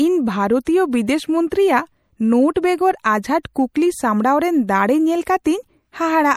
ᱤᱧ ᱵᱷᱟᱨᱚᱛᱤᱭᱟᱹ ᱵᱤᱫᱮᱥ ᱢᱚᱱᱛᱨᱤᱭᱟᱜ ᱱᱳᱴ ᱵᱮᱜᱚᱨ ᱟᱡᱷᱟᱴ ᱠᱩᱠᱞᱤ ᱥᱟᱢᱲᱟᱣ ᱨᱮᱱ ᱫᱟᱲᱮ ᱧᱮᱞ ᱠᱟᱛᱮᱧ ᱦᱟᱦᱟᱲᱟᱜ